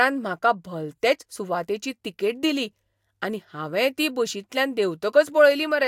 म्हाका भलतेच सुवातेची तिकेट दिली, आनी हावेंय ती बशींतल्यान देंवतकच पळयली मरे!